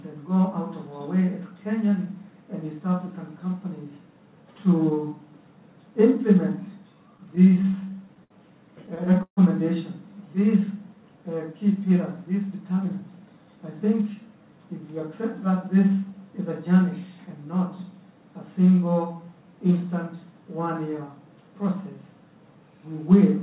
and go out of our way as Kenyan and East African companies to implement these uh, recommendations, these uh, key pillars, these determinants, I think if you accept that this is a journey and not a single instant one year process, we will